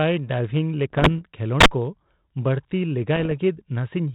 ᱰᱟᱭᱵᱷᱤᱝ ᱞᱮᱠᱟᱱ ᱠᱷᱮᱞᱳᱰ ᱠᱚ ᱵᱟᱹᱲᱛᱤ ᱞᱮᱜᱟᱭ ᱞᱟᱹᱜᱤᱫ ᱱᱟᱥᱮᱧ